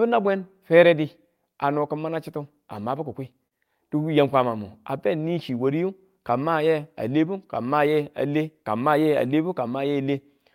nabwen fweredi ano kimana chittu amabu ki̱kwi, diwu yam kwamamu a benichi wariyu wariyu kangma ye a lebu kangmaye le kangmayea lebu kangmaye a le,